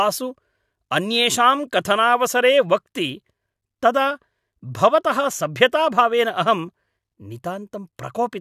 सभासु अन्येषां कथनावसरे वक्ति तदा भवतः सभ्यताभावेन अहं नितान्तं प्रकोपितः